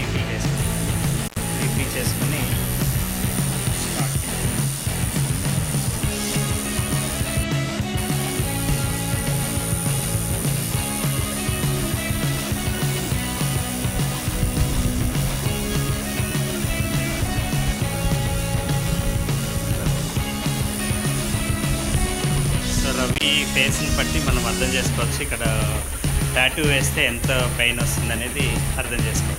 ఫేస్ని బట్టి మనం అర్థం చేసుకోవచ్చు ఇక్కడ ట్యాటూ వేస్తే ఎంత పెయిన్ వస్తుంది అనేది అర్థం చేసుకోవచ్చు